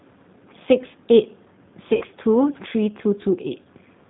six eight six two three two two eight